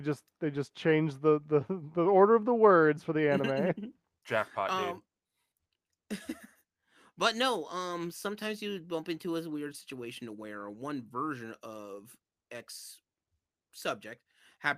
just they just changed the, the the order of the words for the anime. Jackpot, um, dude. but no, um, sometimes you bump into a weird situation where one version of X subject